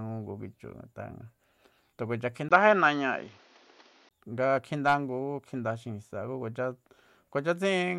ngungu kui chu ngat'anga tukuacha kjindájí naña ayi nga kjinda ngu ku kjinda xinguisáa ku kuacha- kuacha tsi'in